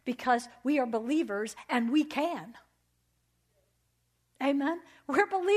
because we are believers and we can? Amen? We're believers.